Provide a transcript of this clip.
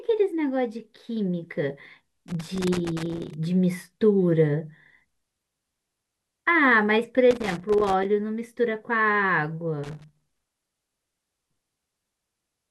aqueles negócio de química, de, de mistura? Ah, mas por exemplo, o óleo não mistura com a água.